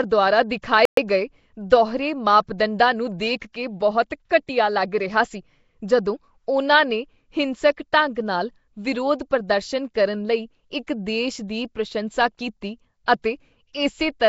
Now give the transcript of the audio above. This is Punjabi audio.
ਦੁਆਰਾ ਦਿਖਾਏ ਗਏ ਦੋਹਰੇ ਮਾਪਦੰਡਾਂ ਨੂੰ ਦੇਖ ਕੇ ਬਹੁਤ ਘਟੀਆ ਲੱਗ ਰਿਹਾ ਸੀ ਜਦੋਂ ਉਨ੍ਹਾਂ ਨੇ ਹਿੰਸਕ ਢੰਗ ਨਾਲ ਵਿਰੋਧ ਪ੍ਰਦਰਸ਼ਨ ਕਰਨ ਲਈ ਇੱਕ ਦੇਸ਼ ਦੀ ਪ੍ਰਸ਼ੰਸਾ ਕੀਤੀ ਅਤੇ ਇਸੇ